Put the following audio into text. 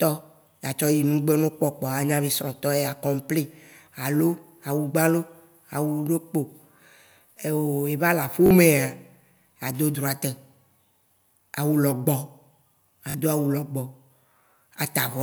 atsɔ yi nugbé né wo kpɔ wo kpoa, woa nya bé srɔ̃tɔ éya kɔ̃plé alo awu gbalo awu ɖé kpo. O, éva lé aƒéméa, ado droite, awu lɔbɔ ado awu lɔbɔ. Ata avɔ̃